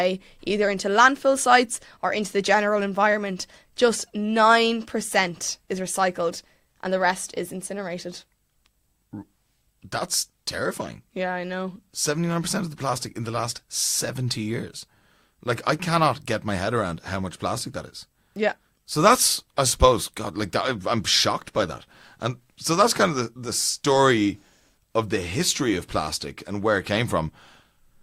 away, either into landfill sites or into the general environment. Just 9% is recycled, and the rest is incinerated. That's terrifying. Yeah, I know. 79% of the plastic in the last 70 years. Like, I cannot get my head around how much plastic that is. Yeah. So that's, I suppose, God, like that, I'm shocked by that. And so that's kind of the, the story of the history of plastic and where it came from.